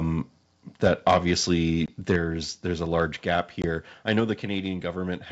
that obviously there's there's a large gap here i know the canadian government